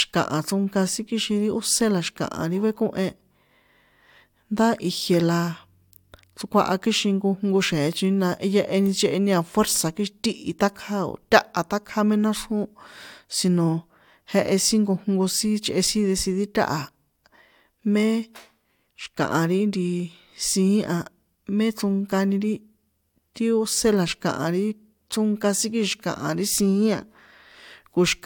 xi̱kaha chronka sin kixin ri ósé la xi̱kaha ri kuékóhen, ndá ijie laaa, chrokuaha kixin nkojnko xje̱en choni na jehya jeheni cheheni afuerza kixin tíhi ṭákja o̱ táha ṭjakjá mé náxrjón, sino jehe sin nkojnko sin chꞌe desidir táha, mé xi̱kaha ri ntiii, siín a, mé chronkani ri ti ósé la xi̱kaha rí, chrónka sin kixin xi̱akaha ri siín a, ko